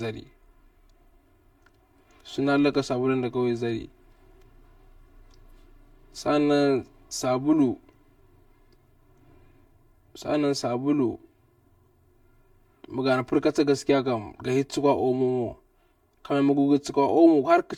zari, sutu nda hallaga ka sabulu da zari kawai, sa nan sabulu sa nan sabulu ma ga par ka tsa gaskiya kam ga hir tsukwa omo wa, kamya maga tsukwa omo